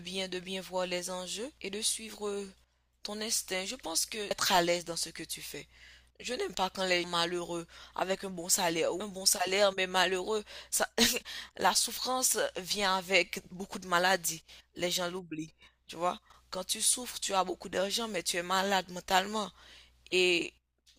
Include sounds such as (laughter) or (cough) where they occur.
bien de bien voir les enjeux et de suivre ton instinct. Je pense que être à l'aise dans ce que tu fais. Je n'aime pas quand les malheureux avec un bon salaire. un bon salaire, mais malheureux. Ça, (laughs) la souffrance vient avec beaucoup de maladies. Les gens l'oublient. Tu vois, quand tu souffres, tu as beaucoup d'argent, mais tu es malade mentalement. Et